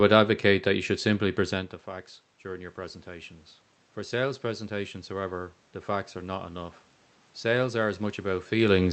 would advocate that you should simply present the facts during your presentations. For sales presentations, however, the facts are not enough. Sales are as much about feelings